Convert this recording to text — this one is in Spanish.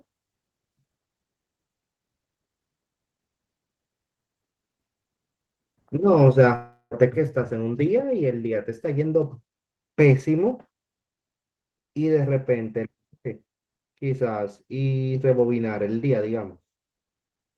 No, o sea, figúrate que estás en un día y el día te está yendo pésimo y de repente, eh, quizás, y rebobinar el día, digamos.